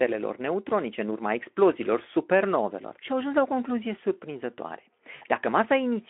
stelelor neutronice în urma exploziilor supernovelor și au ajuns la o concluzie surprinzătoare. Dacă masa inițială